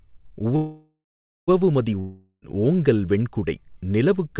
உவவுமதி ஓங்கல் வெண்குடை நிலவுக்கடல்